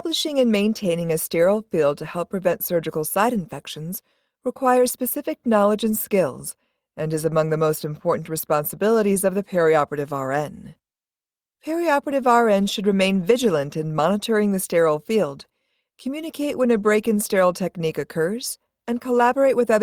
Establishing and maintaining a sterile field to help prevent surgical site infections requires specific knowledge and skills and is among the most important responsibilities of the perioperative RN. Perioperative RN should remain vigilant in monitoring the sterile field, communicate when a break in sterile technique occurs, and collaborate with other